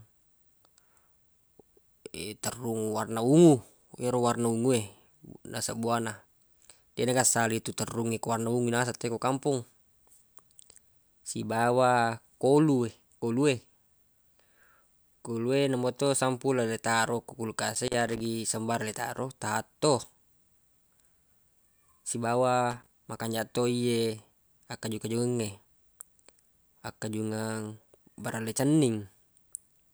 terrung warna ungu yero warna ungu e naseng bua na deq na ga sala i yetu terrungnge ko warna ungu ni naseng tawwe ko kampong sibawa kolu we kolu we kolu we namo to siampuleng le taro ko kulkas e yareggi sembarang le taro taatto sibawa makanjaq toi ye akkaju-kajungengnge akkajungeng barelle cenning